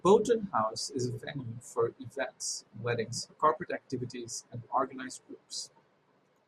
Boughton House is a venue for events, weddings, corporate activities and organised groups.